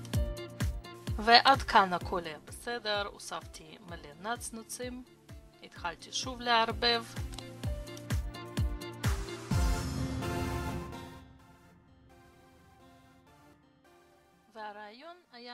ועד כאן הכל היה בסדר, הוספתי מלא נצנוצים, התחלתי שוב לערבב והרעיון היה